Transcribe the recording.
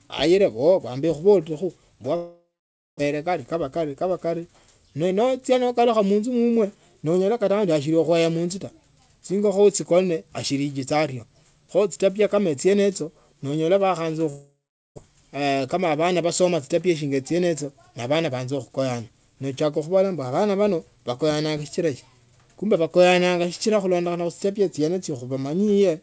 aile ooh babule kubolokha kabele kario kaba kario ne nochia nokalugha munzu munzu mumwe nonyola kata aundi asili kinueya munzu ta chingokho achi kone ashilingi saa ario kho echitabia shinga shire echo no onyol baakhaanaza abana basoma chitabia shinga. Chiene icho naabana baanza khukoyana nochaka khubola mbu abana bano bakoyachanga sichila sina sina kumbe bakoyananga sichila khulondukhana ne chitabia chafu umanyie